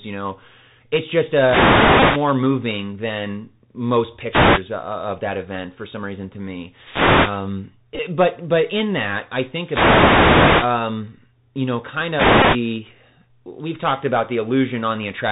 you know it's just a it's more moving than most pictures uh, of that event for some reason to me um, it, but but in that, I think about um, you know kind of the we've talked about the illusion on the